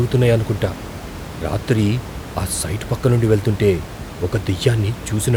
తిరుగుతున్నాయనుకుంటా. రాత్రి ఆ సైట్ పక్కనుండి వెళ్తుంటే ఒక దెయ్యాన్ని